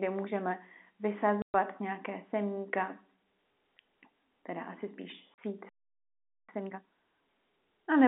můžeme vysazovat nějaké semínka, teda asi spíš sít semínka, a